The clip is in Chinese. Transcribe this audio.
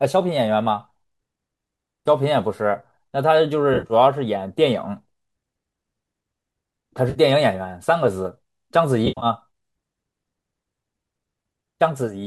呃，小品演员吗？小品也不是，那他就是主要是演电影，他是电影演员，三个字，章子怡吗？章子